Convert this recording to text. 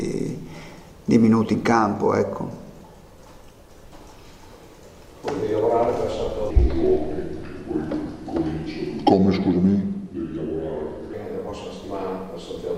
di, di minuti in campo. Ecco. come scusami? Devi lavorare praticamente la prossima settimana, sono 8